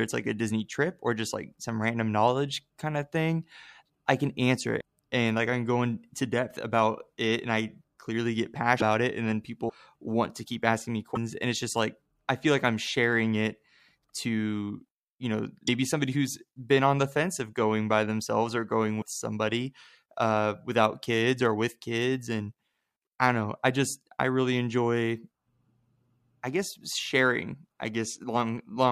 it's like a Disney trip or just like some random knowledge kind of thing, I can answer And like I can go into depth about it and I clearly get passionate about it and then people want to keep asking me questions and it's just like I feel like I'm sharing it to you know maybe somebody who's been on the fence of going by themselves or going somebody uh, without kids or with kids and i don't know i just i really enjoy i guess sharing i guess long long